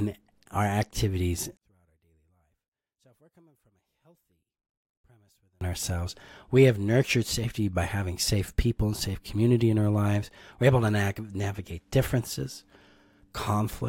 in our activities throughout our daily life. So, if we're coming from a healthy premise within ourselves, we have nurtured safety by having safe people and safe community in our lives. We're able to na- navigate differences, conflict,